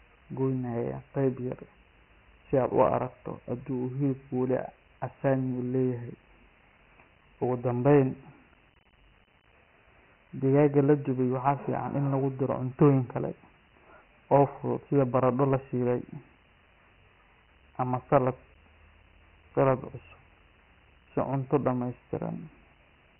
goynaya qayb yar si aad u aragto haddii uu hilibku weli casaanyo leeyahay. Ugu dambayn, digaagga la dubay waxaa fiican in lagu daro cuntooyin kale oo fudud sida baradho la shiilay ama salad cusub si cunto dhammaystiran